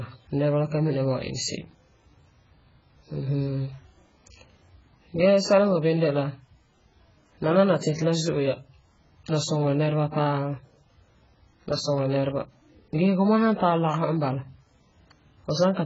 ti nɛreba la ka mina ba wan iŋɛ se'em mm hmm. Gee sɛla n boi bini de la nananewa titɔ la nyaa zo'e ya. La suŋeri nɛreba paa. La suŋeri nɛreba. Gee fu me san tara ligeri n bala. Fu san ka